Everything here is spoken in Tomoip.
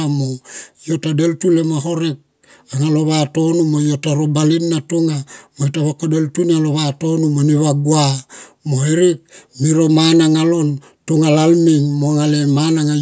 mo yo tadeltu lo ngom ta horek anga lo ne vatono mo ta ro bale to tonga mo yo ta vakadetu ni anga lo vaton mo nenga gua mo herek me ro mana anga lon tonga lalmeng anga